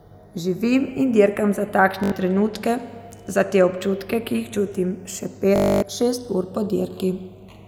Živim in dirkam za takšne trenutke, za te občutke, ki jih čutim še pet, šest ur po dirki.